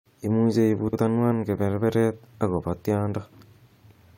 imuche ibutanwan kaberberet agopo tyondo